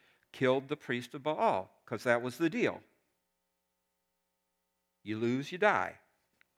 killed the priest of Baal, because that was the deal. You lose, you die.